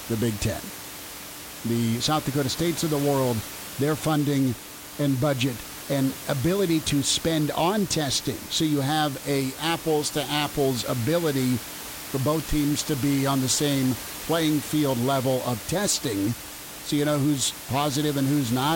the Big Ten. The South Dakota states of the world, their funding and budget and ability to spend on testing. So you have a apples to apples ability for both teams to be on the same playing field level of testing. So you know who's positive and who's not